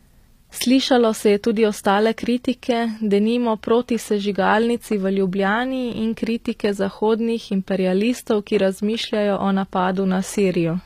Slišalo se je tudi ostale kritike, denimo proti sežigalnici v Ljubljani in kritike zahodnih imperialistov, ki razmišljajo o napadu na Sirijo.